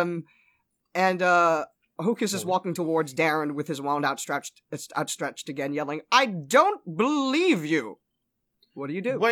Um, and uh, Hocus is oh. walking towards Darren with his wand outstretched, outstretched again, yelling, "I don't believe you!" What do you do? What?